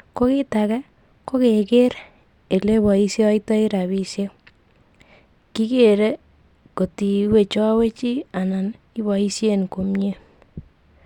ko kiit akee ko keker eleboishoitoi rabishek, kikere kotiwechowechi anan iiboishen komnye,